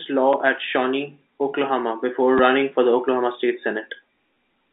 law in Shawnee, Oklahoma before running for the Oklahoma State Senate.